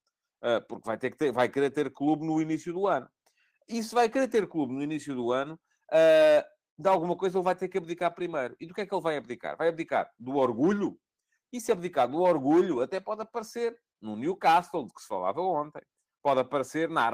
Uh, porque vai, ter que ter, vai querer ter clube no início do ano. E se vai querer ter clube no início do ano, uh, de alguma coisa ele vai ter que abdicar primeiro. E do que é que ele vai abdicar? Vai abdicar do orgulho? E se abdicar do orgulho, até pode aparecer no Newcastle, de que se falava ontem. Pode aparecer na